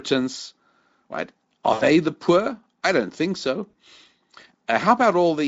inheritance? Right? Are they the poor? I don't think so. Uh, how about all the